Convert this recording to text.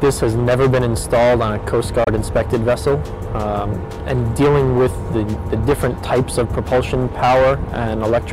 this has never been installed on a Coast Guard inspected vessel um, and dealing with the, the, different types of propulsion power and electric